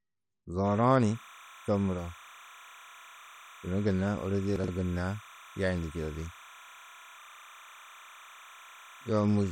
zooru-ã ni to muro, yunu gunna, ôroze ada gunna yayundu yidadi. Yoo